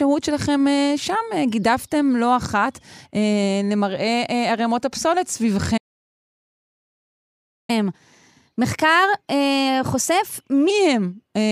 השהות שלכם אה, שם אה, גידפתם לא אחת אה, למראה אה, ערימות הפסולת סביבכם. מחקר אה, חושף מי הם